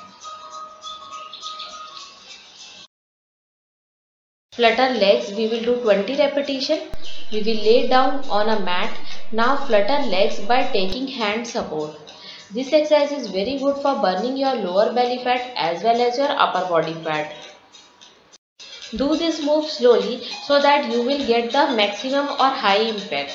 Flutter legs we will do 20 repetition we will lay down on a mat. Now flutter legs by taking hand support. This exercise is very good for burning your lower belly fat as well as your upper body fat. Do this move slowly so that you will get the maximum or high impact.